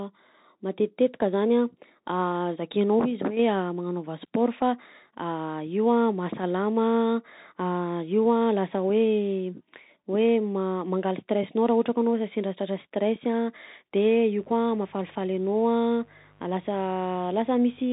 matetitetika zany a, a zakainao izy hoe a magnanaova sport fa io ah mahasalama a io ah lasa hoe hoe man- mangala stress-nao raha ohatra ka anao sendra tratran'ny stress a de io koa mahafalifaly anao a lasa lasa misy